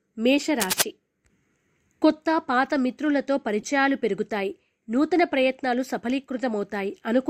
మేషరాశి కొత్త పాత మిత్రులతో పరిచయాలు పెరుగుతాయి నూతన ప్రయత్నాలు సఫలీకృతమవుతాయి అనుకున్న